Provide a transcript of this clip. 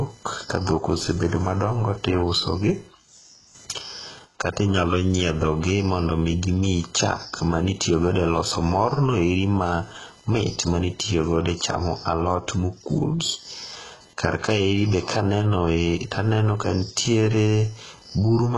dhok, ka dhok osebet madongo tiusogi. Kata inyalo nyiedho gi mondo mi gimiyi chak manitiyo godo eloso morno eri mamit manitiyo godo e chamo alot mokuogi. Kar kaeri be kaneno ee taneno ka nitiere buru